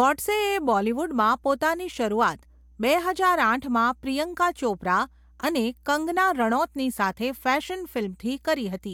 ગોડસેએ બોલિવૂડમાં પોતાની શરૂઆત બે હજાર આઠમાં પ્રિયંકા ચોપરા અને કંગના રણૌતની સાથે ફેશન ફિલ્મથી કરી હતી.